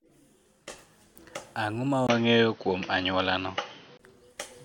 Ang’o ma wang’eyo kuom anyuolano?